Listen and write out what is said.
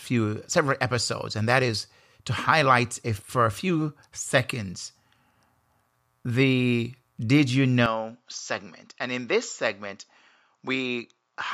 few several episodes, and that is to highlight if for a few seconds the did you know segment. And in this segment, we